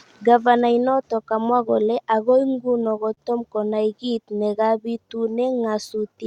Gavana inotok kamwa kole akoi nguno kotoom konai kiit ne kabitune